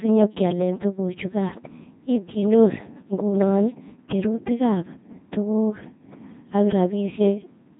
asikinyokealen tuguchukan, ityondos ngunon kerutik ab tuguk ak rabisiek